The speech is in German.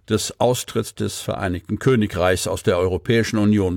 des Austritts des Vereinigten Königreichs aus der Europäischen Union